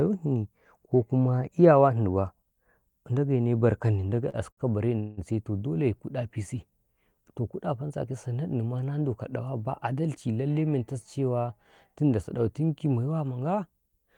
wayoni ko kuma gwanintani ba Ndege ne zanninki don maiwa kadukuye aizekase na ndagai ba barkani Ndagebaya nahwayottini kokuma ewatinibah ndagaine barehni askaw bareni setoh dole ku ɗafise tohku ɗafansakaya sanna inima na njoka ɗawa ba adalki lalle mentasi cewa tunda sa ɗautinki maiwama nga